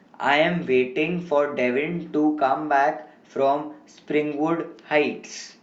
I Am waiting For Devin to Come Back from Springwood Heights